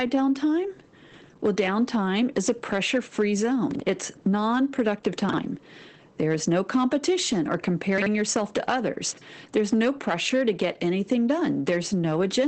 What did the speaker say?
downtime? Well, downtime is a pressure free zone, it's non productive time. There is no competition or comparing yourself to others. There's no pressure to get anything done. There's no